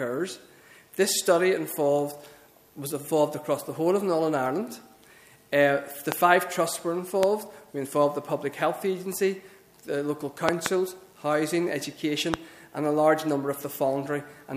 carers. This study involved was involved across the whole of Northern Ireland. Uh, the five trusts were involved. We involved the Public Health Agency, the local councils, housing, education, and a large number of the foundry and,